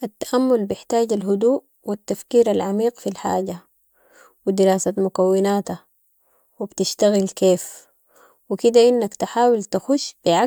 التامل بحتاج الهدوء و التفكير العميق في الحاجة و دراسة مكوناتها و بتشتغل كيف و كده انك تحاول تخش بي